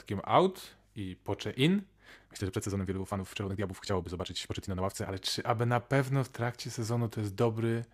out i Pocze in? Myślę, że przed sezonem wielu fanów Czerwonych Diabłów chciałoby zobaczyć Poczetina na ławce, ale czy aby na pewno w trakcie sezonu to jest dobry